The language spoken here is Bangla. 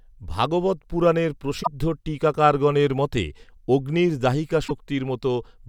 ভাগবত পুরাণের প্রসিদ্ধ টীকাকারগণের মতে অগ্নির দাহিকা শক্তির মতো